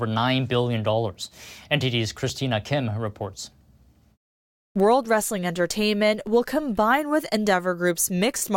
$9 billion. NTD's Christina Kim reports. World Wrestling Entertainment will combine with Endeavor Group's mixed